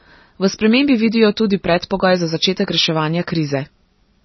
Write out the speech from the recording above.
V spremembi vidijo tudi predpogoj za začetek reševanja krize.